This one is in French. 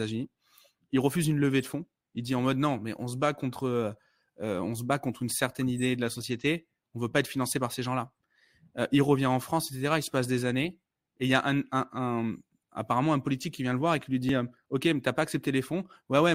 États-Unis. Il refuse une levée de fonds. Il dit en mode non, mais on se bat contre, euh, on se bat contre une certaine idée de la société. On veut pas être financé par ces gens-là. Euh, il revient en France, etc. Il se passe des années et il y a un, apparemment un politique qui vient le voir et qui lui dit euh, Ok, mais t'as pas accepté les fonds Ouais, ouais,